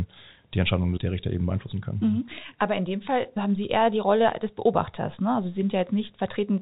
die Entscheidung der Richter eben beeinflussen können. Mhm. Aber in dem Fall haben Sie eher die Rolle des Beobachters. Ne? Also Sie sind ja jetzt nicht, vertreten jetzt